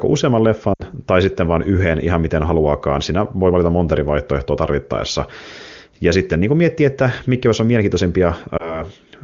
joko useamman leffan tai sitten vain yhden, ihan miten haluaakaan. Siinä voi valita monta eri vaihtoehtoa tarvittaessa. Ja sitten niin miettiä, että mikä on mielenkiintoisempia